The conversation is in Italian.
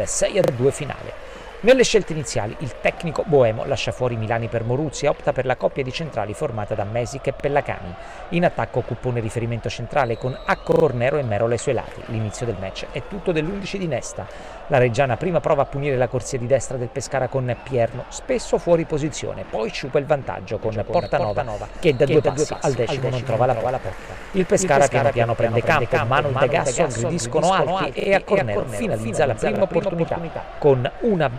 6 a 2 finale. Nelle scelte iniziali il tecnico boemo lascia fuori Milani per Moruzzi e opta per la coppia di centrali formata da Mesic e Pellacani. In attacco Cuppone riferimento centrale con Accornero e Merolo ai suoi lati. L'inizio del match è tutto dell'11 di Nesta. La Reggiana prima prova a punire la corsia di destra del Pescara con Pierno, spesso fuori posizione, poi sciupa il vantaggio con Portanova che da due passi al decimo non trova la porta. Il Pescara piano piano prende campo, Mano e D'Agasso aggrediscono Alti e a Cornero finalizza la prima opportunità con una